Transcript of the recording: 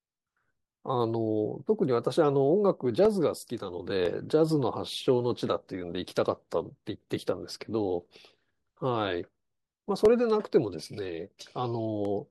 あの、特に私、あの、音楽、ジャズが好きなので、ジャズの発祥の地だっていうんで行きたかったって言ってきたんですけど、はい。まあ、それでなくてもですね、あの、